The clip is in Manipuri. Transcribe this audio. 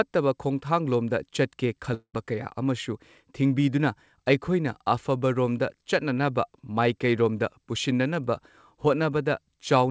ꯐꯠꯇꯕ ꯈꯣꯡꯊꯥꯡꯂꯣꯝꯗ ꯆꯠꯀꯦ ꯈꯜꯂꯝꯕ ꯀꯌꯥ ꯑꯃꯁꯨ ꯊꯤꯡꯕꯤꯗꯨꯅ ꯑꯩꯈꯣꯏꯅ ꯑꯐꯕꯔꯣꯝꯗ ꯆꯠꯅꯅꯕ ꯃꯥꯏꯀꯩꯔꯣꯝꯗ ꯄꯨꯁꯤꯟꯅꯅꯕ ꯍꯣꯠꯅꯕꯗ ꯆꯥꯎꯅ